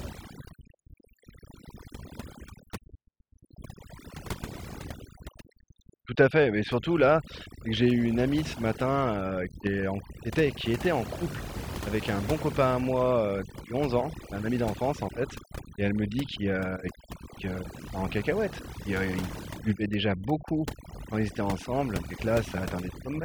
Tout à fait, mais surtout là, c'est que j'ai eu une amie ce matin euh, qui est en- qui était, qui était en couple avec un bon copain à moi euh, depuis 11 ans, c'est un ami d'enfance en fait, et elle me dit qu'il euh, qu'il- que- qu'il part en cacahuète. Puis euh, ils buvaient déjà beaucoup quand ils étaient ensemble, mais que là, ça atteint des sommets,